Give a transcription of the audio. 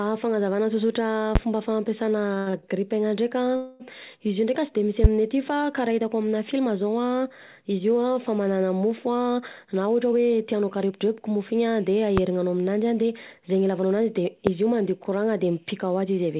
Fanazavana sosotra mikasika fampiasana grille-pain-gna ndreka an, izy io tsy de misy aminay aty fa karaha itako aminà film zao an izy io an famanana mofo an, na ohatra hoe tianao hikarepodrepoka mofo iny an de aherinanao aminanjy an de zegny ilavanao ananjy de izy io mandeha courant-gna de mipika hoazy izy